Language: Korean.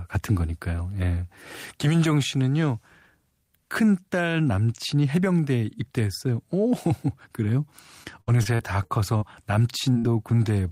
같은 거니까요, 예. 김인정 씨는요, 큰딸 남친이 해병대에 입대했어요. 오, 그래요? 어느새 다 커서 남친도 군대에